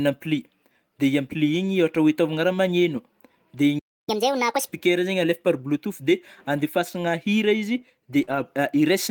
amin'ampli de I ampli igny ôhatra oe atôvigna rah magneno de igny amnjaio na koa speaker igny zegny alefa par bluetooth de andifasagna hira izy de a